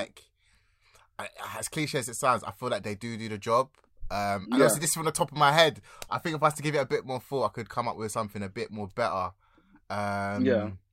like, I, as cliche as it sounds, I feel like they do do the job. Um, and yeah. obviously, this is from the top of my head. I think if I was to give it a bit more thought, I could come up with something a bit more better. Um, yeah.